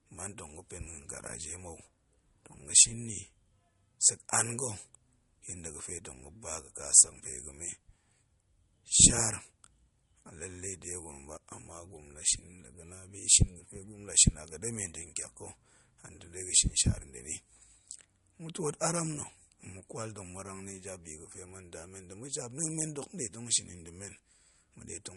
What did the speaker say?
man tong ga̱pen nɗa̱a̱n garaje mou, tong ga̱ ni sek an ga̱, yenda ga̱fe tong ga̱ ba ga̱ kasak nda̱a̱n pe ga̱ ga̱me, shaar a leile de gurum ba, ama gurum la shin, la ga̱na bishin gape gurum lashin a ga̱ɗemen ta̱ ntyak ga̱ anita̱ ɗega̱ shin shaar yi nda̱ ni, ma̱twoot aram nna̱, ma̱kwal tong ma̱ rangnie jabbi ga̱te ma̱nda men nda̱ ma̱japna̱a̱n men duk nɗe tong shin yi nda̱ men ma̱nɗe tong